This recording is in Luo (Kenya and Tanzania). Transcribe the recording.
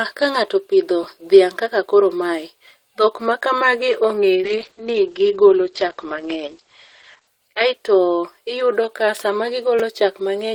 ,ka ng'ato opidho dhiang' kaka koro mae, dhok ma kamagi ong'ere ni gigolo chak mang'eny. Aeto iyudo ka sama gigolo chak mang'enyni,